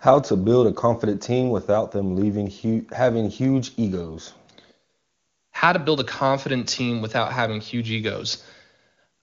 How to build a confident team without them leaving hu- having huge egos. How to build a confident team without having huge egos.